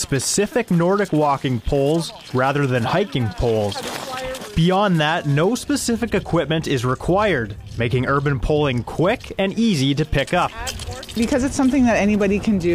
specific Nordic walking poles rather than hiking poles. Beyond that, no specific equipment is required, making urban poling quick and easy to pick up. Because it's something that anybody can do,